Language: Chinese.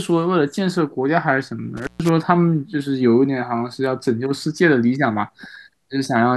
说为了建设国家还是什么说他们就是有一点好像是要拯救世界的理想吧，就是想让